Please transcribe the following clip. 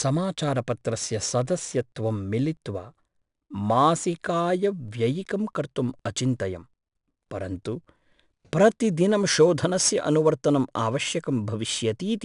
समाचारपत्रस्य सदस्यत्वं मिलित्वा मासिकायव्ययिकं कर्तुम् अचिन्तयं, परन्तु प्रतिदिनं शोधनस्य अनुवर्तनं आवश्यकं भविष्यतीति